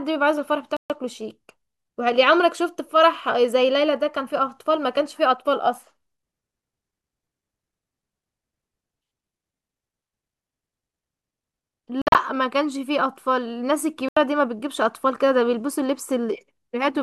بيبقى عايز الفرح بتاعه شكله شيك وهل عمرك شفت فرح زي ليلى ده كان فيه أطفال ما كانش فيه أطفال أصلا لا ما كانش فيه أطفال الناس الكبيرة دي ما بتجيبش أطفال كده ده بيلبسوا اللبس اللي هاتوا